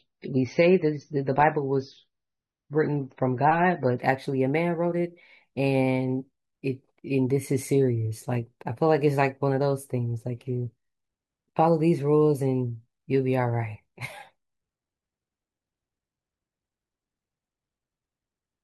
we say this, that the Bible was written from God, but actually a man wrote it, and it and this is serious. Like I feel like it's like one of those things. Like you follow these rules and you'll be all right.